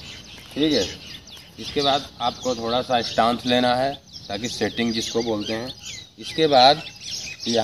ठीक है इसके बाद आपको थोड़ा सा स्टांस लेना है ताकि सेटिंग जिसको बोलते हैं इसके बाद